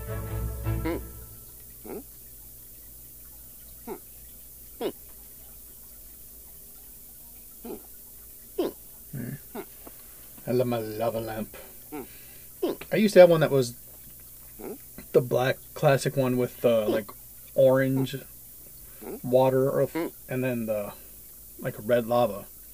I love my lava lamp. Hmm. I used to have one that was hmm? the black classic one with the uh, hmm. like orange water earth and then the like red lava.